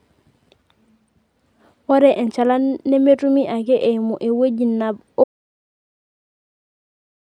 ore enchalan nemetumi ake eimu ewueji nab